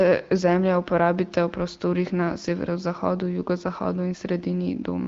zemlje uporabite v prostorih na severovzhodu, jugozahodu in sredini doma.